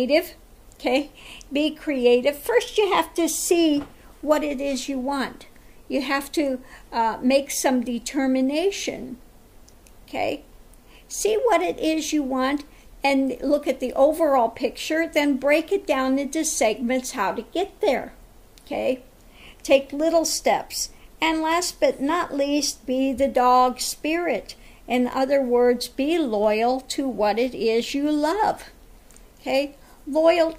okay? Be creative. First, you have to see what it is you want. You have to uh, make some determination, okay? See what it is you want and look at the overall picture, then break it down into segments how to get there. Okay? Take little steps. And last but not least, be the dog spirit. In other words, be loyal to what it is you love. Okay? Loyalty